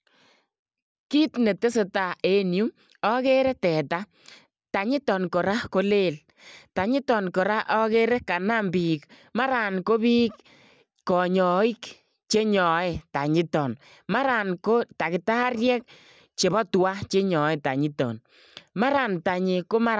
Kiit neteseta en yuu okere teta, tanyiton kora ko leel, tanyiton kora okere kanam biik maran ko biik konyoik chenyoe tanyiton, maran ko takitariek chebo twaa chenyoe tanyuiton, maran tanyi ko